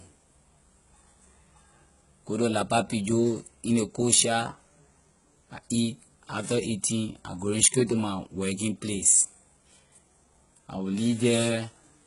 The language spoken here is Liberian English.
go to lappa be door eat in ley cook shop I eat after eating I going straight to my working place I will lee the